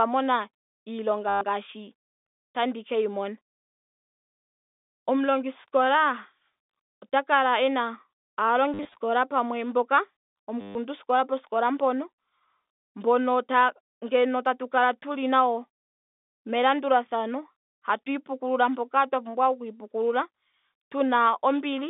mona iilonga ngaashi tandi keyi mona. Omulongiskola ota kala ena aalongiskola pamwe mboka. omukuluntu skola poskola mpoka mboka taaka ngeno tatu kala tuli nayo melandulathano. tatu ipukulula mpoka twa pumbwa oku ipukulula. tuna ombili.